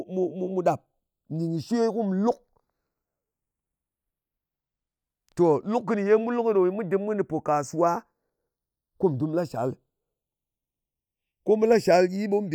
mu mu ɗap nɗin kɨ shwe ko mu luk. Luk kɨni ye mu lukɨ ɗò mu dɨm kɨnɨ mpò kasuwa kum dɨm mu la shalɨ. Ko mu la shalɨ, ɓe mu bè